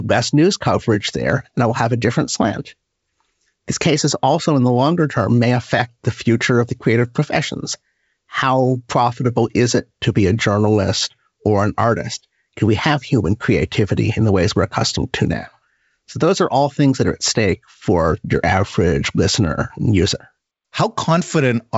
less news coverage there, and I will have a different slant. These cases also, in the longer term, may affect the future of the creative professions. How profitable is it to be a journalist or an artist? Can we have human creativity in the ways we're accustomed to now? So, those are all things that are at stake for your average listener and user. How confident